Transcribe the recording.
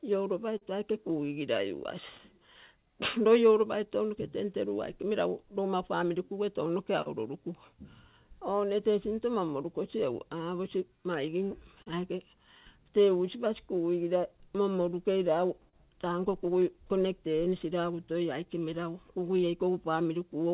iouropaitu aike kuguigirai uasi. Loo iouropaitu tounoke temterugu aike melagu logomma uu famili kuge tounoke aurorukumoi. Oo mne tee sinto monmorukosi egu aposi maigin aike tee usipasi kusui mon morukei ragu, tanko kugui connect enisi ragu toi aike melagu kuguie ikogo famili kuu